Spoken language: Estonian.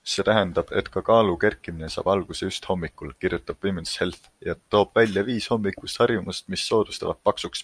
See tähendab, et ka kaalu kerkimine saab alguse just hommikul, kirjutab Women's Health ja toob välja viis hommikust harjumust, mis soodustavad